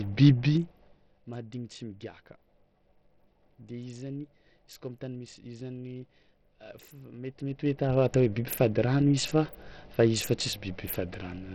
biby madiny tsy migiàka de izy zany izy kôa am'tany misy izy zany a- f- metimety hoe ta- atao hoe biby fady rano izy fa fa izy fao tsisy biby hifady rano zany